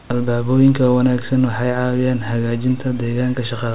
Alaabooyinka ka wanaagsan waxay caawiyaan hagaajinta deegaanka shaqada.